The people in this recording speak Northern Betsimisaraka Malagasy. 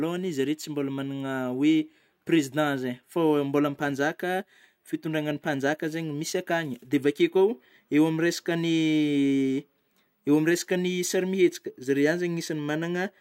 voaloahany zareo tsy mbola magnana oe président zegny fa hoe mbola mpanjaka fitondragnan'ny mpanjaka zegny no misy akany dia avy akeo koa eo amin'ny resaka ny eo amin'ny resaka ny sary mihetsika zareo ihany zany manana